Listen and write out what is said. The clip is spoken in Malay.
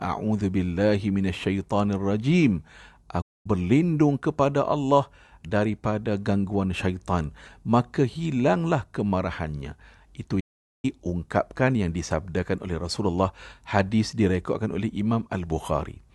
A'udzubillahi minasyaitanirrajim, aku berlindung kepada Allah daripada gangguan syaitan, maka hilanglah kemarahannya. Itu diungkapkan, yang disabdakan oleh Rasulullah, hadis direkodkan oleh Imam Al-Bukhari.